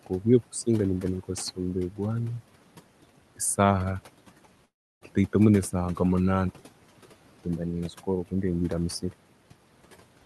obukiira ne'mba nekozesa omubiiri gwange, esaaha, ekitaito munno esaaha nka munana nemba nenzikora obundi ngire ha musiri